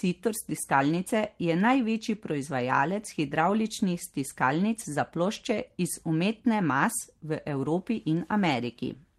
Sitor stiskalnice je največji proizvajalec hidravličnih stiskalnic za plošče iz umetne mas v Evropi in Ameriki.